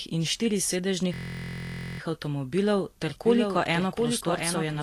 in štirisedežnih avtomobilov ter koliko enoprostorcev je na parkirišču?